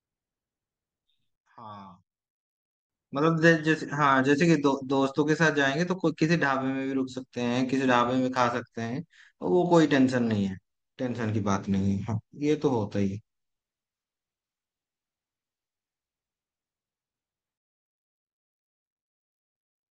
हाँ मतलब जै, जैसे हाँ जैसे कि दो, दोस्तों के साथ जाएंगे तो कोई किसी ढाबे में भी रुक सकते हैं किसी ढाबे में खा सकते हैं वो कोई टेंशन नहीं है टेंशन की बात नहीं है हाँ, ये तो होता ही है